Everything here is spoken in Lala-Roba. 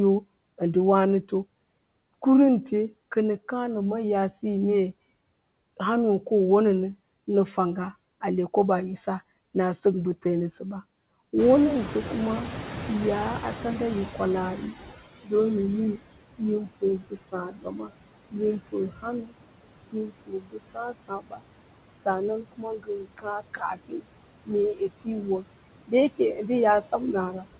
yo a ndə wənə to kwante kənə káá nə ma ya'a siso mee hánóó ko wonənə kənə fangya ale kobaa'isa na sək bə ta̱ ɓa. Wonente kuma ya'a a tand ayi kwalaari ɗon mee miniu yi kwalaari don mee miniu yin pəə mbə sááɗ ɓa maa, yin pəə hánóó, yin pəəa bə sáá sáába, sa'annan kuma ngənkáá kaafin ngə sáá, da yake ya'a yi sem ngaa nara